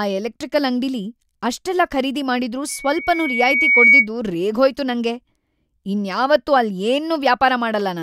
ಆ ಎಲೆಕ್ಟ್ರಿಕಲ್‌ ಅಂಗ್ಡಿಲಿ ಅಷ್ಟೆಲ್ಲ ಖರೀದಿ ಮಾಡಿದ್ರೂ ಸ್ವಲ್ಪನೂ ರಿಯಾಯ್ತಿ ಕೊಡ್ದಿದ್ದು ರೇಗ್ಹೋಯ್ತು ನಂಗೆ, ಇನ್ಯಾವತ್ತೂ ಅಲ್ಲ್‌ ಏನ್ನೂ ವ್ಯಾಪಾರ ಮಾಡಲ್ಲ ನಾನು.